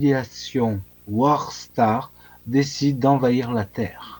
d'annihilation Warstar décide d'envahir la Terre.